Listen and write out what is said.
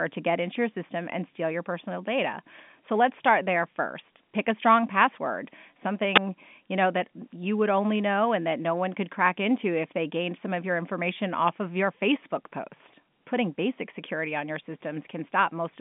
to get into your system and steal your personal data. So let's start there first. Pick a strong password, something, you know, that you would only know and that no one could crack into if they gained some of your information off of your Facebook post putting basic security on your systems can stop most